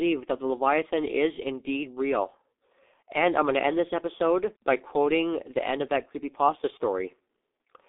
believe that the Leviathan is indeed real. And I'm going to end this episode by quoting the end of that creepypasta story.